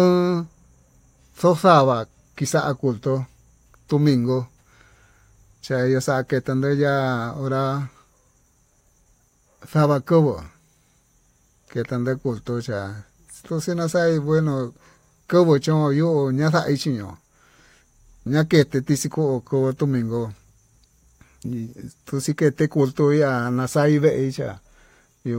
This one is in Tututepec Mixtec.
o'on xoxavá ixa'a kutuu domingo, cheye xa'a kueta ndee ya'á hora xa'a va'a kobo ketan nde kuchiá tuxii naxaí nguenó kovo'o chón ña'a ndaí chí ño'o, ña'a kete kixii ko'o ko'o kotominko ñii kukete kutuu kuya'a naxaí veí cha yuu